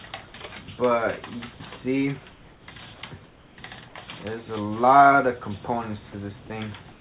But you can see there's a lot of components to this thing.